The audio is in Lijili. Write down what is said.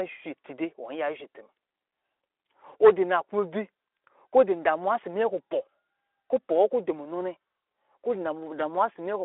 shɔ itsi dɛ wɔ iya shushɔ̄ itsi ma ɔ di na klodzi, kɔ̄ di damuwa ɔsɔ̄ minyɛ kupɔ̄, kupɔ̄ wɔ kɔ̄ dɔ munɔ nɛ, kɔ̄ di damuwa ɔsɔ̄ minyɛ